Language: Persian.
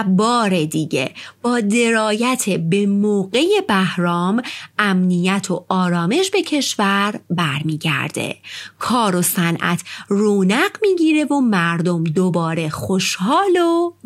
بار دیگه با درایت به موقع بهرام امنیت و آرامش به کشور برمیگرده کار و صنعت رونق میگیره و مردم دوباره خوشحال و